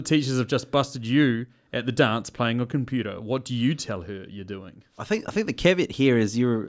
teachers have just busted you at the dance playing a computer. What do you tell her you're doing? I think I think the caveat here is you're